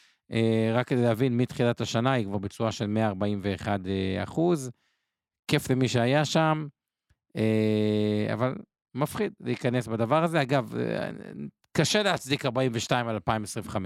אה, רק כדי להבין, מתחילת השנה היא כבר בצורה של 141 אה, אחוז. כיף למי שהיה שם, אה, אבל מפחיד להיכנס בדבר הזה. אגב, קשה להצדיק 42 על 2025,